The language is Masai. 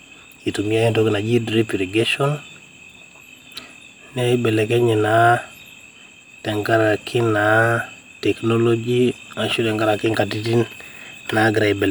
itumiae entoki naji drip irrigation neibelekenye naa tenkaraki naa technology ashu tenkarake inkatitin naagira